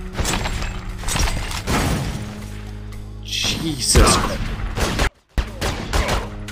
Jesus.